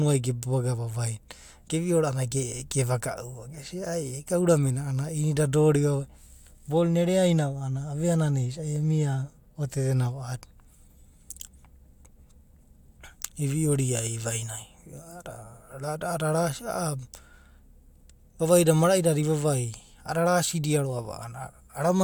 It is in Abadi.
vanuai gebabaga vavina, ge viera a’ananai gevageva, gesia, ega urame na a’anana inida dori vavina bolo ereainava a’anana avea nana isai emia otete nava a’adina, ivioria ivainai, a’adada, rada a’adada arisia, a’a vavai da marai dada ivavai a’dada araside roa’va, arama